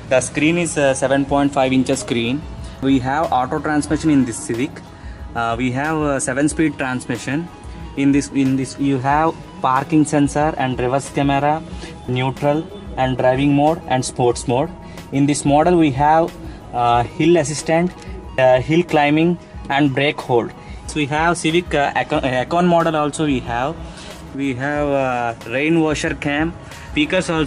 the screen is uh, 7.5 inches screen we have auto transmission in this Civic uh, we have uh, 7 speed transmission in this in this you have parking sensor and reverse camera neutral and driving mode and sports mode in this model we have uh, hill assistant uh, hill climbing and brake hold so we have civic uh, econ, uh, model also we have we have uh, rain washer cam speakers also